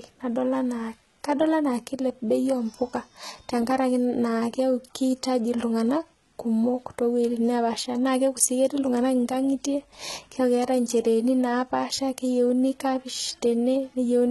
nadol enaaki ilep bei oo mbuka tenkaraki naa keeku kiitaji iltung'anak kumok too wueitin neepaasha. Naa keeku sii etii iltung'anak inkang'itie, keeku keetae inchereeni naapaasha, keyieuni kapish tene, neyieuni